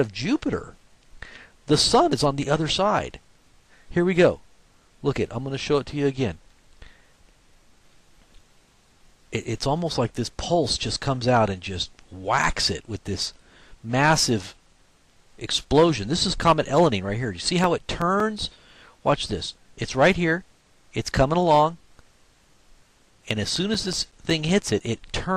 of Jupiter. The sun is on the other side. Here we go. Look it. I'm going to show it to you again. It, it's almost like this pulse just comes out and just whacks it with this massive explosion. This is comet Elenin right here. You see how it turns? Watch this. It's right here. It's coming along. And as soon as this thing hits it, it